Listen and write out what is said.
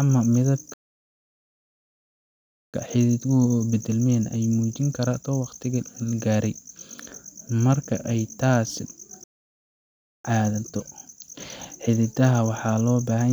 ama midabka xididku is beddelmen ayaa muujin kara in waqtigu gaaray. Marka ay taasi caddaato, xididdada waxaa loo baahan